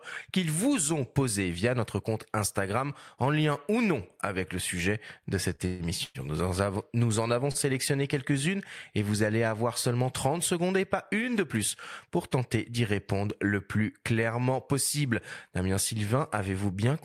qu'ils vous ont posées via notre compte Instagram en lien ou non avec le sujet de cette émission. Nous en avons, sélectionné quelques-unes et vous allez avoir seulement 30 secondes et pas une de plus pour tenter d'y répondre le plus clairement possible. Damien Sylvain, avez-vous bien